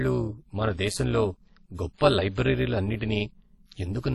మన దేశంలో గొప్ప లైబ్రరీలన్నిటినీ ఎందుకు